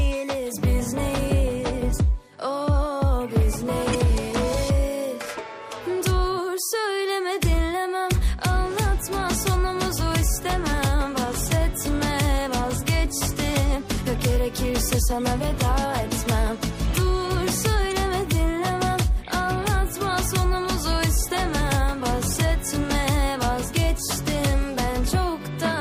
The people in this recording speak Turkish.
biz Dur söyleme dinlemem Anlatma sonumuzu istemem Bahsetme vazgeçtim yok gerekirse sana veda etmem